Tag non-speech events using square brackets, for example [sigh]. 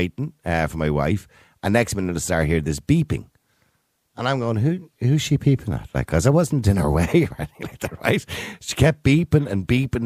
waiting uh, for my wife, and next minute I start hear this beeping. And I'm going, who who's she peeping at? Like, because I wasn't in her [laughs] way or anything like that, right? She kept beeping and beeping